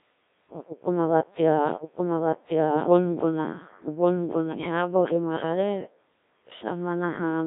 Vakokona va tea von bona meha aba ore mararae. sa mana haana.